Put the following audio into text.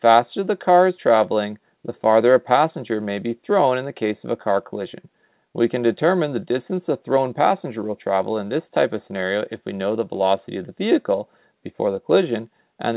faster the car is traveling, the farther a passenger may be thrown in the case of a car collision. We can determine the distance a thrown passenger will travel in this type of scenario if we know the velocity of the vehicle before the collision and